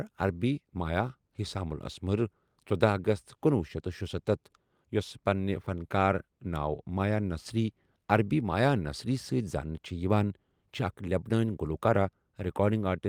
عربی Maya Hussam الأسمر، ژٔداہ اَگَست کنۄہ شیتھ شُسَتتھ ، یۄس پننہٕ فَن کار ناو مایا نصری عربی مایا نصری سٟتؠ زاننہٕ چھِ یِوان، چھ اَکھ لؠبنٲنؠ گلوکارہ، ریکارڈنگ آرٹسٹ،